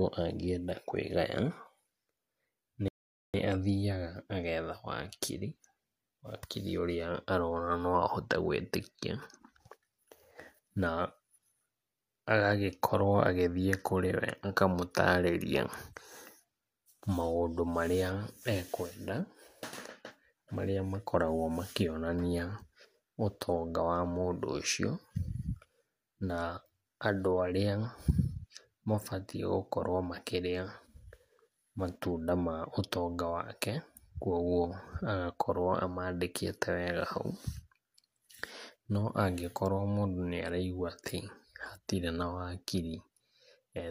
angĩenda kwĩgaya, nĩ athiaga agetha wakiri, wakiri ũrĩa arona no ahote gwĩtĩkia. Na agagĩkorwo agĩthiĩ kũrĩ we akamũtarĩria maũndũ marĩa ekwenda, marĩa makoragwo makĩonania ũtonga wa mũndũ ũcio na andũ arĩa mabatiĩ gũkorwo makĩrĩa matunda ma ũtonga wake, kwogwo agakorwo akĩmandĩkĩte wega hau. No angĩkorwo mũndũ nĩ araigua atĩ hatirĩ na wakiri